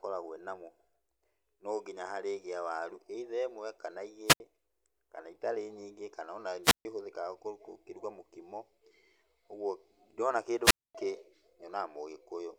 akoragwo enamo, no nginya harĩgĩa waru either ĩmwe, kana igĩrĩ, kana itarĩ nyingĩ, kana onanĩcio ihũthĩkaga gũkĩruga mũkimo, ũguo ndona kĩndũ gĩkĩ nyonaga mũgĩkũyũ.